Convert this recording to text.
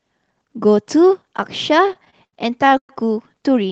Gouthu Akshay and Tanguturi